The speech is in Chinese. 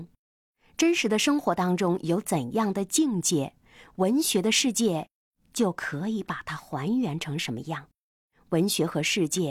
真实的生活当中有怎样的境界，文学的世界就可以把它还原成什么样。文学和世界